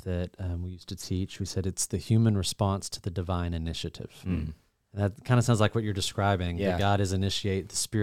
that um, we used to teach. We said it's the human response to the divine initiative. Mm. And that kind of sounds like what you're describing. Yeah. That God is initiate, the Spirit